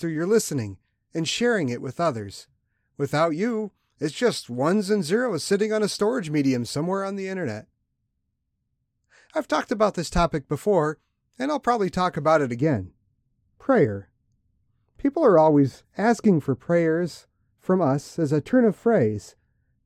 through your listening and sharing it with others. Without you, it's just ones and zeros sitting on a storage medium somewhere on the internet. I've talked about this topic before, and I'll probably talk about it again. Prayer. People are always asking for prayers from us as a turn of phrase,